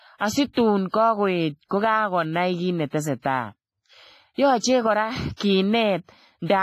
asitun kagoet ko kagonai kit netesetai. Yoche kora kinet